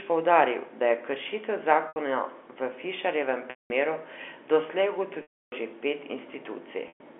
poudaril, da je kršitev zakona v Fišerjevem primeru doslej ugotovilo že pet institucij.